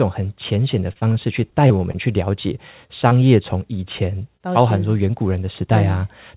种很浅显的方式去带我们去了解商业，从以前包含说远古人的时代啊，